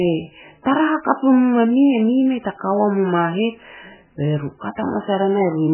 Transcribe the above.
e tara hakap e mum e mi, e mi mei ta ka ua mum a heh, be ru e kat hamas ar e nah be ru